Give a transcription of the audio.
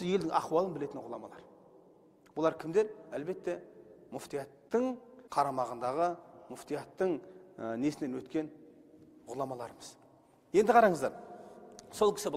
елдің ахуалын білетін ғұламалар бұлар кімдер әлбетте муфтияттың қарамағындағы муфтияттың ә, несінен өткен ғұламаларымыз енді қараңыздар сол кісі